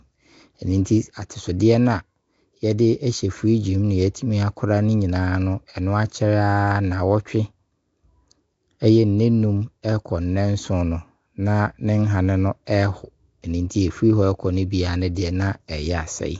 Ɛno nti atosodeɛ a yɛde hyɛ 'fridge' mu no ansa na yɛtumi akora no nyinaa no, ɛno akyɛre a nnawɔtwe anaa ɛnnɛ nnum ɛkɔ nnɛ nson na ne nhane no ɛho. Ɛno nti ɛfiri hɔ ɛkɔ no biara deɛ na ɛyɛ asɛi.